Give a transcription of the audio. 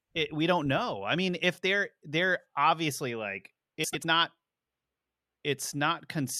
it we don't know i mean if they're they're obviously like it's not it's not